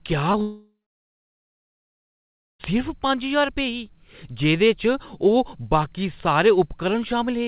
क्या सिर्फ पंज रपेऽ ही जेह्दे च ओह् बाकी सारे उपकरण शामल हे?